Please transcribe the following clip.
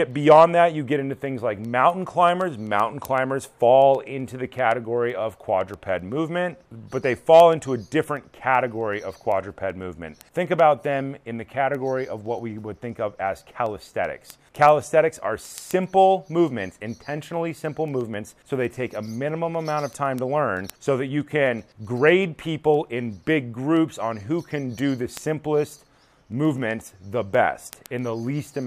get beyond that, you get into things like mountain climbers. Mountain climbers fall into the category of quadruped movement, but they fall into a different category of quadruped movement. Think about them in the category of what we would think of as calisthenics. Calisthenics are simple movements, intentionally simple movements, so they take a minimum amount of time to learn so that you can grade people in big groups on who can do the simplest movements the best in the least